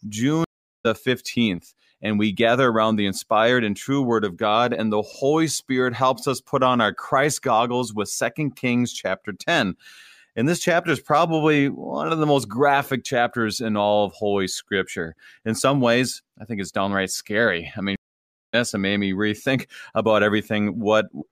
June the 15th, and we gather around the inspired and true Word of God, and the Holy Spirit helps us put on our Christ goggles with Second Kings chapter 10. And this chapter is probably one of the most graphic chapters in all of Holy Scripture. In some ways, I think it's downright scary. I mean, this, it made me rethink about everything, what